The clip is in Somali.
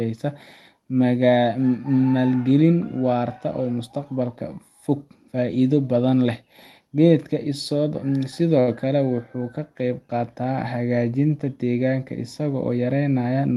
dhigaysa maalgelin waarta oo mustaqbalka fog faa’iido badan leh. Geedka sidoo kale wuxuu ka qayb qaataa hagaajinta deegaanka, isagoo yaraynaya